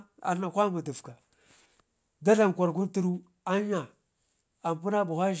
anna kwami diuga, da dlam kwargun tunu anya apina bufaci